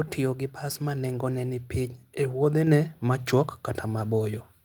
tiyo gi bas ma nengone ni piny e wuodhene machuok kata maboyo.